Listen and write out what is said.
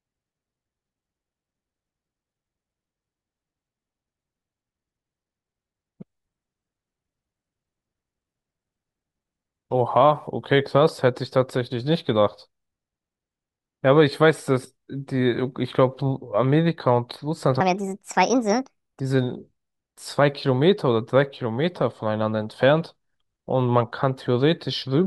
Oha, okay, krass, hätte ich tatsächlich nicht gedacht. Ja, aber ich weiß, dass die, ich glaube, Amerika und Russland haben ja diese zwei Inseln, die sind zwei Kilometer oder drei Kilometer voneinander entfernt und man kann theoretisch